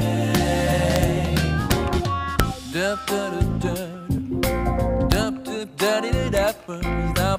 okay. Da, da, da, da da di da da da da da da da da da da